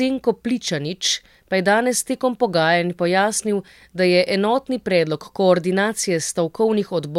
Senko Pličanič pa je danes tekom pogajanj pojasnil, da je enotni predlog koordinacije stavkovnih